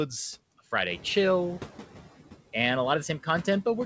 a Friday chill, and a lot of the same content, but we're